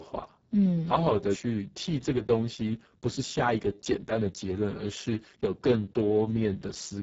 话，嗯，好好的去替这个东西，不是下一个简单的结论，而是有更多面的思